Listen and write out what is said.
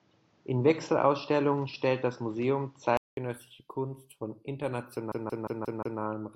In Wechselausstellungen stellt das Museum zeitgenössische Kunst von internationalem